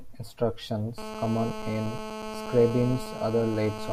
instructions common in Scriabin's other late